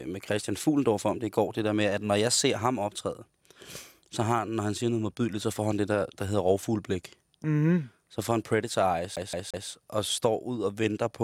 med Christian Fuglendorf om det i går, det der med, at når jeg ser ham optræde, så har han, når han siger noget modbydeligt, så får han det der, der hedder rovfugleblik. Mm så får han Predator Eyes og står ud og venter på